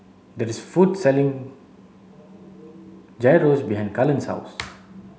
there is a food selling Gyros behind Cullen's house